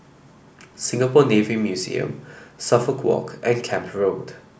Singapore Navy Museum Suffolk Walk and Camp Road